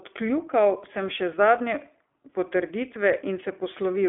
Odkljukal sem še zadnje potrditve in se poslovil.